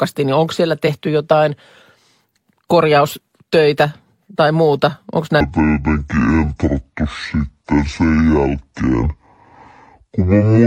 julkaistiin, niin onko siellä tehty jotain korjaustöitä tai muuta? Onko näitä jotenkin entrattu sitten sen jälkeen? Kun mä